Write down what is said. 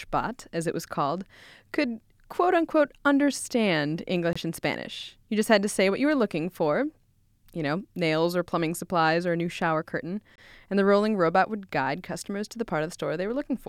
Oshbot, as it was called, could quote unquote understand English and Spanish. You just had to say what you were looking for you know, nails or plumbing supplies or a new shower curtain, and the rolling robot would guide customers to the part of the store they were looking